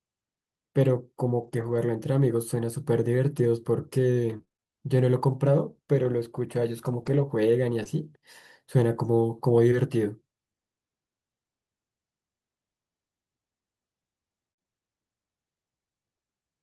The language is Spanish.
Pero como que jugarlo entre amigos suena súper divertido porque yo no lo he comprado, pero lo escucho a ellos como que lo juegan y así. Suena como, como divertido.